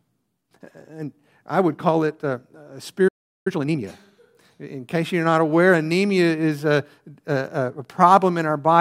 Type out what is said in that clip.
And I would call it uh, uh, spiritual anemia. In case you're not aware, anemia is a, a, a problem in our body